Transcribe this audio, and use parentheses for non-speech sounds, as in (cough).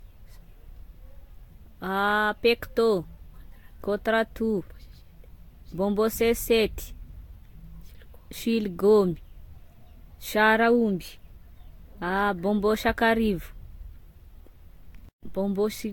(hesitation) pecto, contra toux, bombô sesety, siligômy, saraomby, bombô sakarivo, bombô